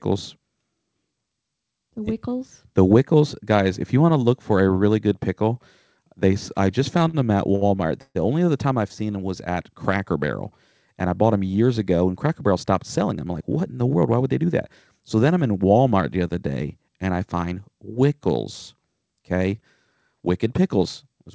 pickles? The Wickles? The Wickles, guys, if you want to look for a really good pickle, they I just found them at Walmart. The only other time I've seen them was at Cracker Barrel. And I bought them years ago, and Cracker Barrel stopped selling them. I'm like, what in the world? Why would they do that? So then I'm in Walmart the other day, and I find Wickles. Okay. Wicked pickles is